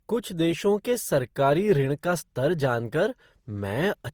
कुछ देशों के सरकारी ऋण का स्तर जान कर मैं